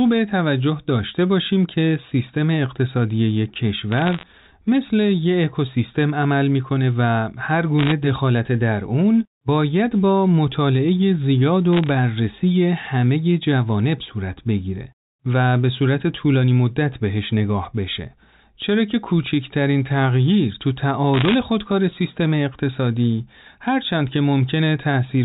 خوبه توجه داشته باشیم که سیستم اقتصادی یک کشور مثل یه اکوسیستم عمل میکنه و هر گونه دخالت در اون باید با مطالعه زیاد و بررسی همه جوانب صورت بگیره. و به صورت طولانی مدت بهش نگاه بشه چرا که کوچکترین تغییر تو تعادل خودکار سیستم اقتصادی هرچند که ممکنه تأثیرات